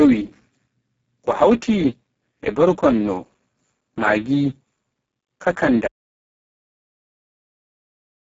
jeewi, ko hawti e borkonno, maggi, kakaanda, kalwaari.